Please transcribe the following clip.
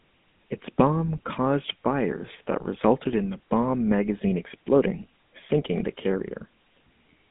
Its bomb caused fires that resulted in the bomb magazine exploding, sinking the carrier.